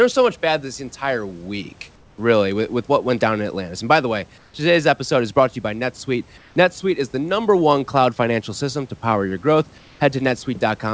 there's so much bad this entire week, really, with, with what went down in Atlantis. And by the way, today's episode is brought to you by NetSuite. NetSuite is the number one cloud financial system to power your growth. Head to netsuite.com